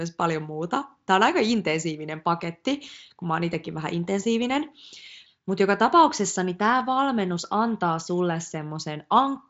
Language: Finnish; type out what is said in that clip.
myös paljon muuta. Tämä on aika intensiivinen paketti, kun mä oon itsekin vähän intensiivinen. Mutta joka tapauksessa niin tämä valmennus antaa sulle semmoisen ankkurin